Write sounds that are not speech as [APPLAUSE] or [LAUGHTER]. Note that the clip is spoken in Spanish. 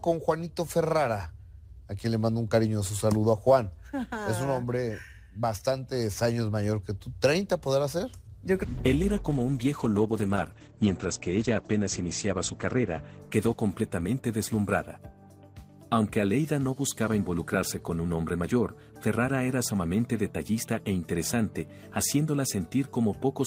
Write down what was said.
con Juanito Ferrara? A quien le mando un cariñoso saludo a Juan. [LAUGHS] Es un hombre bastantes años mayor que tú. ¿30 podrá ser? Él era como un viejo lobo de mar, mientras que ella apenas iniciaba su carrera, quedó completamente deslumbrada. Aunque Aleida no buscaba involucrarse con un hombre mayor, Ferrara era sumamente detallista e interesante, haciéndola sentir como pocos